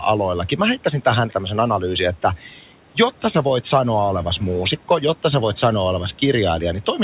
aloillakin. Mä heittäisin tähän tämmöisen analyysin, että jotta sä voit sanoa olevas muusikko, jotta sä voit sanoa olevas kirjailija, niin toimisiko